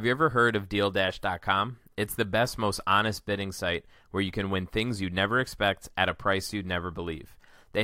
you ever heard of DealDash.com? It's the best, most honest bidding site where you can win things you'd never expect at a price you'd never believe. They